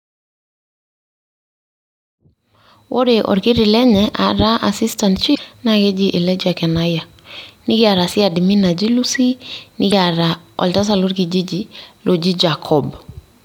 sapuk, naa keji Amos Sakuda, ore olkiti lenye aa taa assistant chief naa keji Elijah Kenaya, nekiata sii admin naji Lucy, nekiata oltasat lolkijiji oji Jacob.